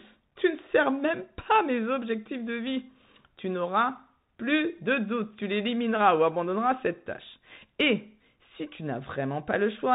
tu ne sers même pas mes objectifs de vie. Tu n'auras plus de doute, tu l'élimineras ou abandonneras cette tâche. Et si tu n'as vraiment pas le choix